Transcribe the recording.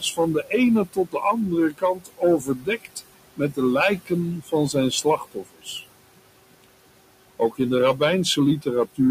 van de ene tot de andere kant overdekt met de lijken van zijn slachtoffers. Ook in de rabbijnse literatuur